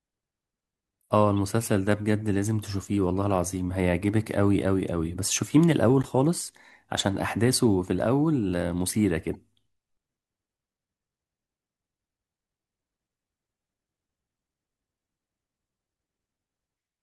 اه المسلسل ده بجد لازم تشوفيه والله العظيم هيعجبك قوي قوي قوي بس شوفيه من الاول خالص عشان احداثه في الاول آه، مثيرة كده